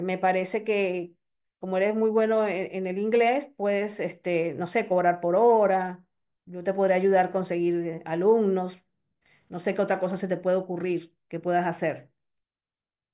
me parece que como eres muy bueno en, en el inglés, puedes, este, no sé, cobrar por hora. Yo te podré ayudar a conseguir eh, alumnos. No sé qué otra cosa se te puede ocurrir que puedas hacer.